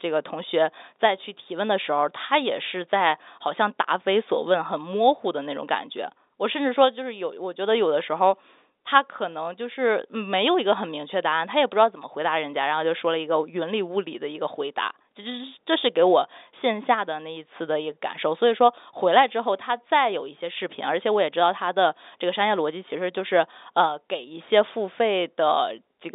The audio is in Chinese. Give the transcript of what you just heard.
这个同学在去提问的时候，他也是在好像答非所问，很模糊的那种感觉。我甚至说，就是有，我觉得有的时候。他可能就是没有一个很明确答案，他也不知道怎么回答人家，然后就说了一个云里雾里的一个回答。这这这是给我线下的那一次的一个感受。所以说回来之后，他再有一些视频，而且我也知道他的这个商业逻辑其实就是呃给一些付费的这